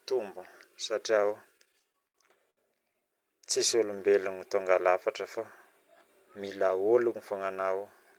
mitombogno satria tsisy olombelogna tongalafatra fao mila ologno fogna anao